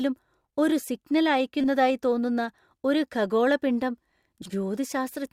ഒരു സിഗ്നൽ അയക്കുന്നതായി തോന്നുന്ന ഒരു ഖഗോളപിണ്ഡം ജ്യോതിശാസ്ത്രജ്ഞരെ